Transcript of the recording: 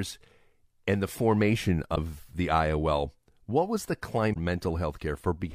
and the formation of the IOL, what was the climate mental health care, for